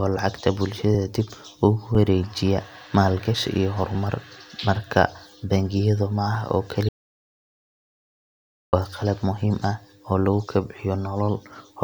lacagta bulshada dib ugu wareejiya maalgashi iyo horumar. Markaa, bangigu ma aha oo kaliya waa qalab muhiim ah oo lagu kobciyo nolol,